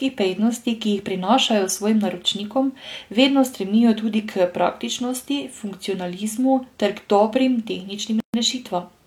prednosti, ki jih prinašajo svojim naročnikom, vedno stremijo tudi k praktičnosti, funkcionalizmu ter k dobrim tehničnim rešitvam.